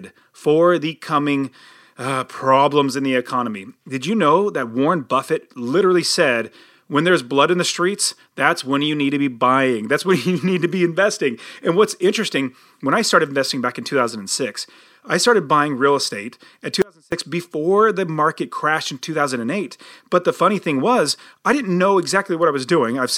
for the coming uh, problems in the economy. Did you know that Warren Buffett literally said, when there's blood in the streets, that's when you need to be buying. That's when you need to be investing. And what's interesting, when I started investing back in 2006, I started buying real estate in 2006 before the market crashed in 2008. But the funny thing was, I didn't know exactly what I was doing. I've